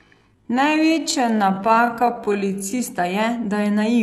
Največja napaka policista je, da je